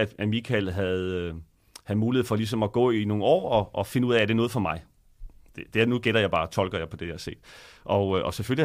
at, at Michael havde, øh, havde mulighed for ligesom at gå i nogle år og, og finde ud af, at det er noget for mig. Det, det nu gætter jeg bare, tolker jeg på det, jeg har set. Og, øh, og selvfølgelig